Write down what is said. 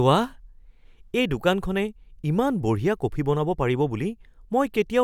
ৱাহ! এই দোকানখনে ইমান বঢ়িয়া কফি বনাব পাৰিব বুলি মই কেতিয়াও